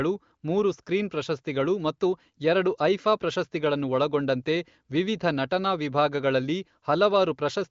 ಮೂರು ಸ್ಕ್ರೀನ್ ಪ್ರಶಸ್ತಿಗಳು ಮತ್ತು ಎರಡು ಐಫಾ ಪ್ರಶಸ್ತಿಗಳನ್ನು ಒಳಗೊಂಡಂತೆ ವಿವಿಧ ನಟನಾ ವಿಭಾಗಗಳಲ್ಲಿ ಹಲವಾರು